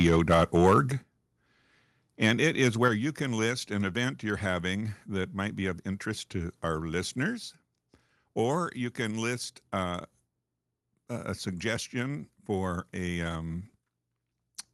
And it is where you can list an event you're having that might be of interest to our listeners, or you can list uh, a suggestion for a um,